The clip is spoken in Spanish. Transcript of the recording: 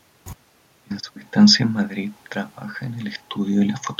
En su estancia en Madrid trabaja en el Estudio de la